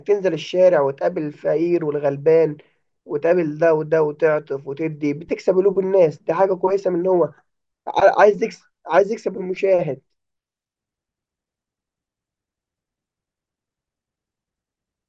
تنزل الشارع وتقابل الفقير والغلبان وتقابل ده وده وتعطف وتدي بتكسب قلوب الناس دي حاجه كويسه من إن هو ع- عايز يكسب عايز يكسب المشاهد